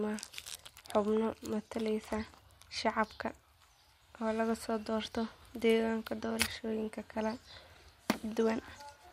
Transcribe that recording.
xubno matalaya shacabka oo laga soo doorto deegaan doorashooyin kala duwan